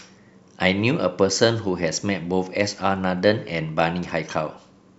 I knew a person who has met both S R Nathan and Bani Haykal